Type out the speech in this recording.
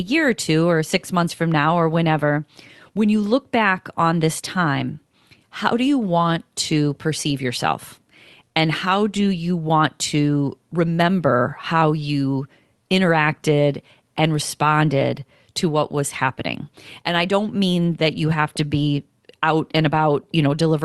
year or two or six months from now or whenever, when you look back on this time, how do you want to perceive yourself? And how do you want to remember how you interacted and responded to what was happening? And I don't mean that you have to be out and about, you know, delivering